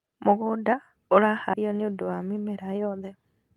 Mũgũnda ũraharĩrio nĩ ũndũ wa mĩmera yothe.